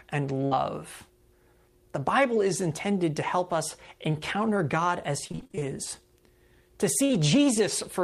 and love. The Bible is intended to help us encounter God as He is, to see Jesus for